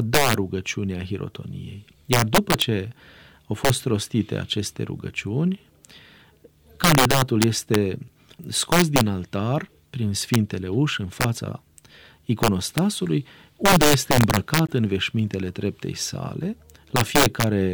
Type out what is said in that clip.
doua rugăciune a hirotoniei. Iar după ce au fost rostite aceste rugăciuni, candidatul este scos din altar prin sfintele uși în fața iconostasului unde este îmbrăcat în veșmintele treptei sale, la fiecare